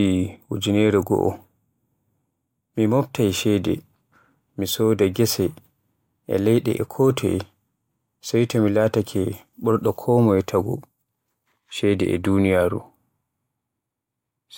ujirere goo, mi mobtay ceede, mi soda gese e leyde e ko toye. Sey to mi laatake ɓurɗo konmoye taagu ceede e duniyaa.